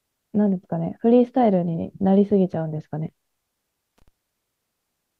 なんですかね。フリースタイルになりすぎちゃうんですかね。